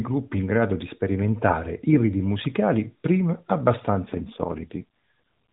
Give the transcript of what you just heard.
gruppi in grado di sperimentare ibridi musicali prima abbastanza insoliti.